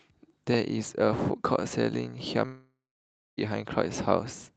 there is a food court selling Hum behind Cloyd's house